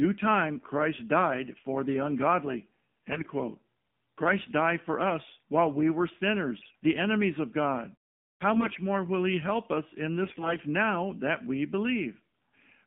due time Christ died for the ungodly. End quote. Christ died for us while we were sinners, the enemies of God how much more will he help us in this life now that we believe?